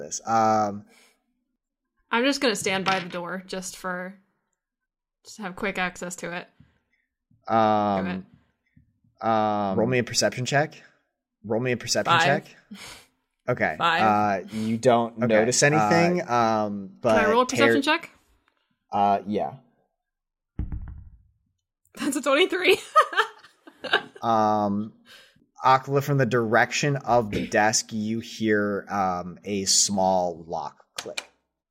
this um i'm just gonna stand by the door just for just have quick access to it um roll me a perception check five okay uh you don't notice anything um but Can i roll a perception ter- check uh yeah that's a 23 um, Akala, from the direction of the desk, you hear um, a small lock click.